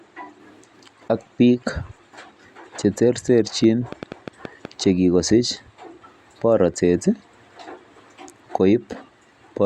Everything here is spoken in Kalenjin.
ak bik cheterterchin chekakosich baratet koib